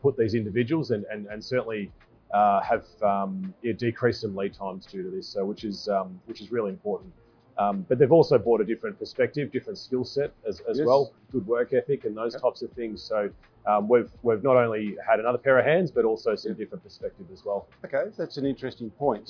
put these individuals and and, and certainly uh, have um, yeah, decreased some lead times due to this, so which is um, which is really important. Um, but they've also brought a different perspective, different skill set as, as yes. well, good work ethic and those yep. types of things. So um, we've we've not only had another pair of hands, but also some yep. different perspective as well. Okay, that's an interesting point. Mm.